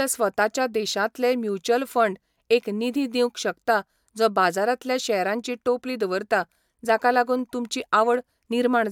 स्वताच्या देशांतले mutual fund एक निधी दिवंक शकता जो बाजारांतल्या शेअरांची टोपली दवरता जाका लागून तुमची आवड निर्माण